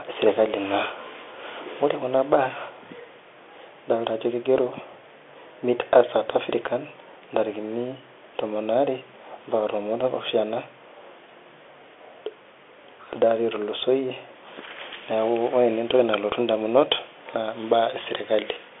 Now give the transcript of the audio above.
eserkali naa ore entoki nalotu ndamunot ainei na adolta ajo meet us at Africa ntarikini tomon are ambaka tomon opishanabelde ari otulusoyie neaku ore mbaa eserkali.